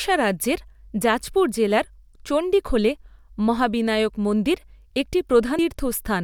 রাজ্যের জাজপুর জেলার চন্ডীখোলে মহাবিনায়ক মন্দির একটি প্রধান তীর্থস্থান।